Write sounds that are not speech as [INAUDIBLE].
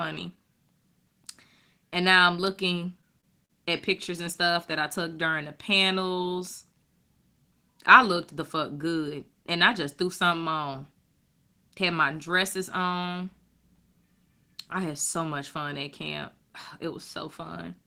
funny. And now I'm looking at pictures and stuff that I took during the panels. I looked the fuck good. And I just threw something on. Had my dresses on. I had so much fun at camp. [SIGHS] It was so fun.